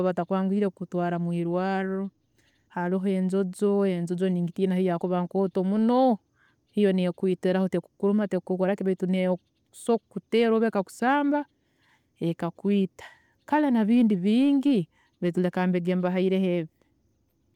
batakwanguhiire kukutwaara mwiirwaarro, haroho enjojo, enjojo ningitiina iyo habwokuba nkooto muno, iyo nekwiitiraho, tekukuruma, tekukukoraki baitu nesobola kukuteera oba ekakusamba ekakwiita, kare nabindi bingi baitu reka mbege mbahaireho ebi.